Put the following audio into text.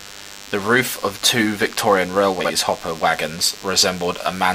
The roof of two Victorian Railways hopper wagons resembled a